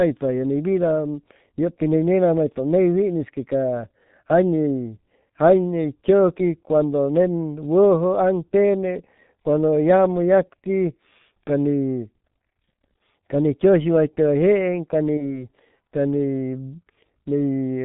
maypa ye ney vida yʉp pi ni nenamaypa neywin'is que ca jay ney jay ney tzʉqui cuando nen wʉjʉ aŋtene cuando yamʉ yacti ca ni ca ni tzʉshi waytʉgayjeen